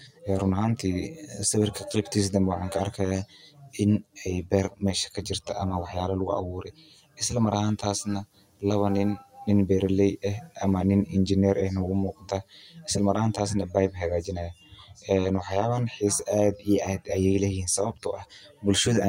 waxan arki haya in ee mesha beer kutalo lawadhan nina ee beerta haga junayan run ahanti bulshaaden aad ayey loga istimali